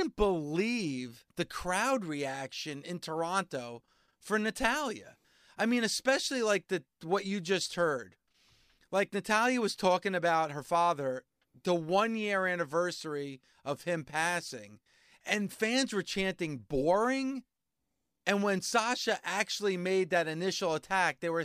believe the crowd reaction in Toronto for Natalya. I mean, especially like the what you just heard. Like Natalya was talking about her father, the one year anniversary of him passing, and fans were chanting boring and when Sasha actually made that initial attack, they were